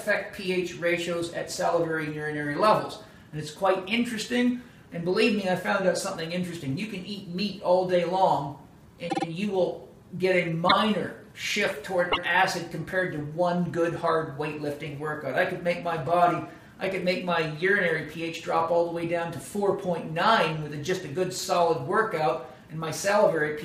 affect pH ratios at salivary and urinary levels. And it's quite interesting, and believe me, I found out something interesting. You can eat meat all day long, and you will get a minor shift toward acid compared to one good hard weightlifting workout. I could make my body, I could make my urinary pH drop all the way down to 4.9 with a, just a good solid workout, and my salivary